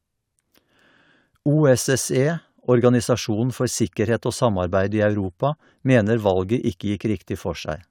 OSSE, Organisasjonen for sikkerhet og samarbeid i Europa, mener valget ikke gikk riktig for seg.